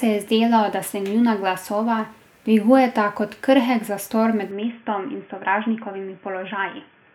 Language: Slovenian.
se je zdelo, da se njuna glasova dvigujeta kot krhek zastor med mestom in sovražnikovimi položaji.